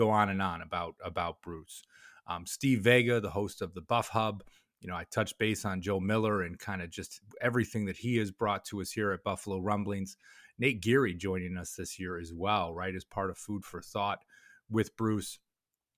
go on and on about about Bruce. Um, Steve Vega, the host of the Buff Hub, you know, I touched base on Joe Miller and kind of just everything that he has brought to us here at Buffalo Rumblings. Nate Geary joining us this year as well, right, as part of Food for Thought with Bruce.